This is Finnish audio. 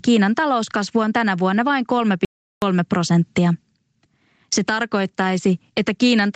Kiinan talouskasvu on tänä vuonna vain prosenttia. Se tarkoittaisi, että Kiinan